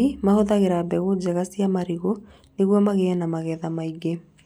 mahũthagĩra mbegũ njega cia marigũ nĩguo magĩe magetha maingĩ